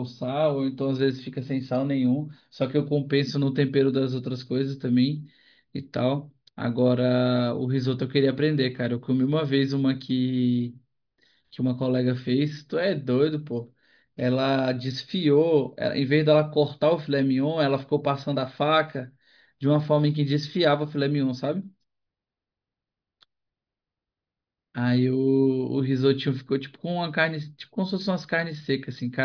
sal, ou então às vezes fica sem sal nenhum, só que eu compenso no tempero das outras coisas também e tal. Agora, o risoto eu queria aprender, cara. Eu comi uma vez uma que, que uma colega fez, tu é doido, pô. Ela desfiou, ela- em vez dela cortar o filé mignon, ela ficou passando a faca de uma forma em que desfiava o filé mignon, sabe? Aí o, o risotinho ficou tipo com uma carne, tipo como se fossem umas carnes secas, assim, cara,